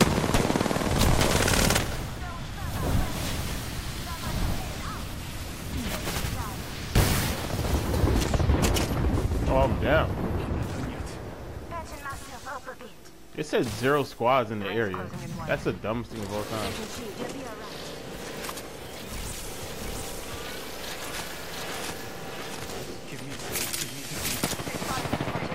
calm down. It says zero squads in the area. That's the dumbest thing of all time. Give me a second.